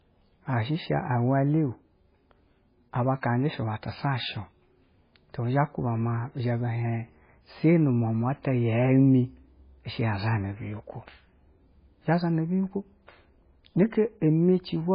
a shi shi a wele, a ba kajishe iwe ti saswi to bu zhe ba kuba ma bu zha ba hien sayi nu unwamwa ta yeu ni shi ya zani biyikwo, zani biyikwo ine ike ɛmecci